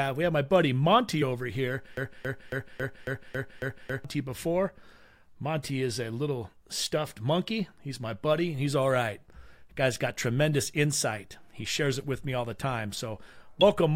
We have my buddy Monty over here. Monty before. Monty is a little stuffed monkey. He's my buddy, and he's all right. The guy's got tremendous insight. He shares it with me all the time. So, welcome,